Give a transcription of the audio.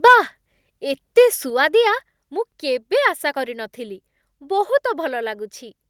ବାଃ! ଏତେ ସୁଆଦିଆ, ମୁଁ କେବେ ଆଶା କରିନଥିଲି । ବହୁତ ଭଲ ଲାଗୁଛି ।